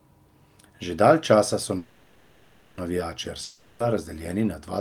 Že dalj časa so navijači Arsenala razdeljeni na dva